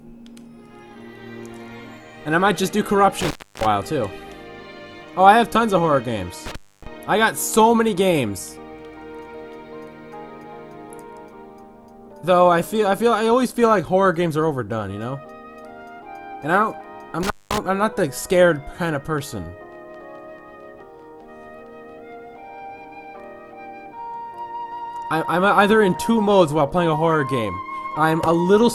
And I might just do Corruptions while, too. Oh, I have tons of horror games. I got so many games. Though I feel I feel I always feel like horror games are overdone, you know? And I don't I'm don't I'm not the scared kind of person. I, I'm either in two modes while playing a horror game. I'm a little